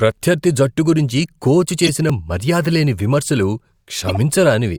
ప్రత్యర్థి జట్టు గురించి కోచ్ చేసిన మర్యాదలేని విమర్శలు క్షమించరానివి.